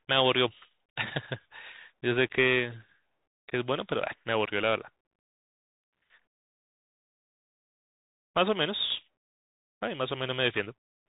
me aburrió. Yo sé que, que es bueno, pero ay, me aburrió la verdad. Más o menos, ay, más o menos me defiendo.